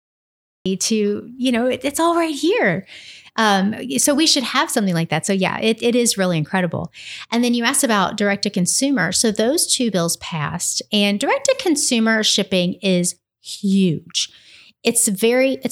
place to, you know, it, it's all right here. Um, so we should have something like that. So yeah, it, it is really incredible. And then you asked about direct to consumer. So those two bills passed, and direct to consumer shipping is huge. It's very, it's